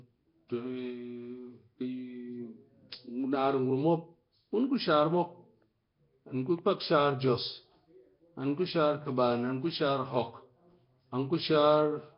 ki nar ngurum mop mun ku shar mop an pak shar jos, an ku shar kaban an ku shar hokk, an ku shar